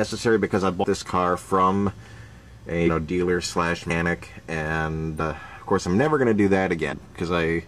necessary because I bought this car from a know dealer slash mechanic, and uh, of course I'm never going to do that again because I you